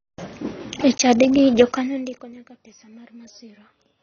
E chadigi, jokanyo ndiko nyaka pesa mar masira.